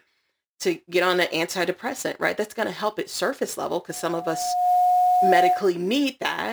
to get on an antidepressant, right? That's going to help at surface level because some of us medically need that,